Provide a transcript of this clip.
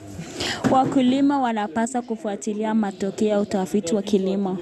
Wakulima wanapaswa kufuatilia matokeo ya utafiti wa kilimo.